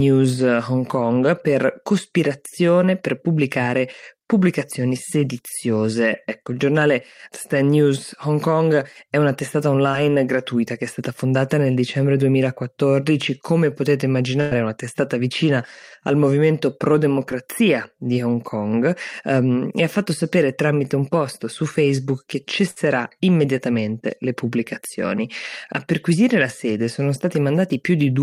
News eh, Hong Kong per cospirazione per pubblicare pubblicazioni sediziose. Ecco, il giornale Stand News Hong Kong è una testata online gratuita che è stata fondata nel dicembre 2014, come potete immaginare è una testata vicina al movimento pro-democrazia di Hong Kong um, e ha fatto sapere tramite un post su Facebook che cesserà immediatamente le pubblicazioni. A perquisire la sede sono stati mandati più di